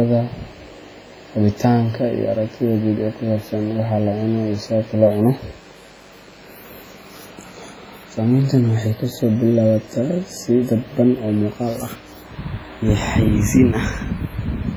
rabitaanka, iyo aragtida guud ee ku saabsan waxa la cuno iyo sababta loo cuno. Saameyntan waxay kasoo bilaabataa si dadban oo muuqaal iyo xayeysiin ah,